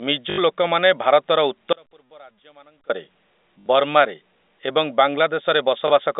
ମିଜୋ ଲୋକମାନେ ଭାରତର ଉତ୍ତରପୂର୍ବ ମାନଙ୍କରେ, ବର୍ମାରେ ଏବଂ ବାଂଲାଦେଶରେ ବସବାସ